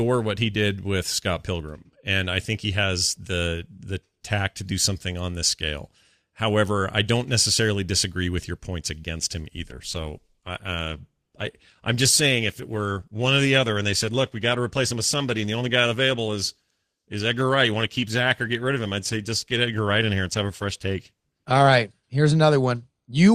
adore what he did with Scott Pilgrim, and I think he has the the tact to do something on this scale. However, I don't necessarily disagree with your points against him either. So uh, I, I'm just saying if it were one or the other, and they said, "Look, we got to replace him with somebody," and the only guy available is is Edgar Wright. You want to keep Zach or get rid of him? I'd say just get Edgar Wright in here. Let's have a fresh take. All right, here's another one. You